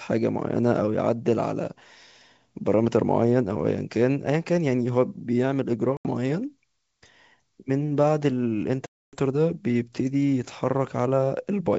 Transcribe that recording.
حاجه معينه او يعدل على بارامتر معين او ايا كان ايا كان يعني هو بيعمل اجراء معين من بعد الانترسبتور ده بيبتدي يتحرك على البايب